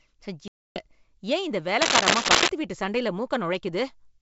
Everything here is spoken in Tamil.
அய்யே, ஏன் இந்த வேலைக்கார அம்மா பக்கத்து வீட்டுச் சண்டையில மூக்கை நொளைக்குது.